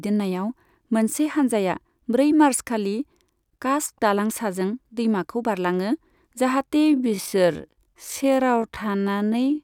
दैदेन्नायाव मोनसे हान्जाया ब्रै मार्चखालि कास्क दालां साजों दैमाखौ बारलाङो जाहाथे बिसोर सेराव थानानै